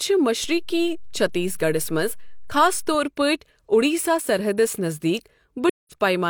چھِ مشرقی چھتیس گڑھس منٛز خاص طور پٲٹھۍ اوڈیسا سَرحَدس نزدیٖک بٔڑس پَیمانَس